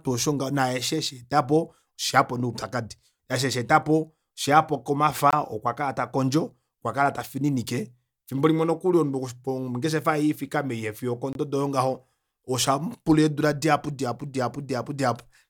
tuu osho ngaho naye eshi esheetapo osheyapo noupyakadi eshi esheetapo osheyapo komafa okwa kala takondjo okwa kala tafininike efimbo limwe nokuli omunhu opo ongeshefa yaye ifikame iye fiyo okododo oyo ngaho oshe mupula eedula dihapu dihapu dihapu